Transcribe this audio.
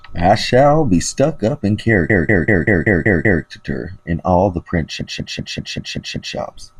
I shall be stuck up in caricatura in all the print-shops.